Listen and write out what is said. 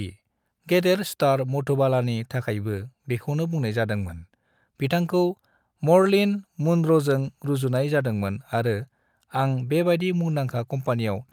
गेदेर स्टार मधुबालानि थाखायबो बेखौनो बुंनाय जादोंमोन, बिथांखौ मर्लिन मुनरोजों रुजुनाय जादोंमोन आरो आं बेबादि मुंदांखा कम्पानियाव